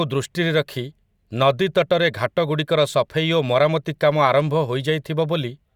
ଦୃଷ୍ଟିରେ ରଖି ନଦୀତଟରେ ଘାଟଗୁଡ଼ିକର ସଫେଇ ଓ ମରାମତି କାମ ଆରମ୍ଭ ହୋଇଯାଇଥିବ ବୋଲି